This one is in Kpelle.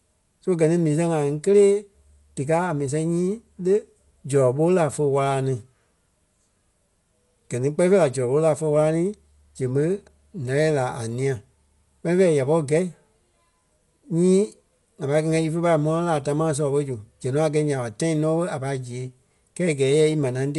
So gɛ ni mii sɛŋ ŋai ŋí kélee díkaa a mii sɛŋ nyii lé, zɔlɔ ɓo la fé wála ní. Gɛ ni kpɛɛ fêi la zɔlɔ ɓo la fe wála ní, zɛŋ ɓé ǹɛ́lɛɛ la a ńîa. Kpɛni fêi ya pɔri gɛi nyii ŋa pai kɛi ífe pai mɔ̃lɛ láa tamaa sɔlɔ ɓo zu. Gɛ nɔ a kɛi nya ɓa tãi nɔ ɓé a pâi ziɣe. Kɛi kɛɛ yɛ í manaa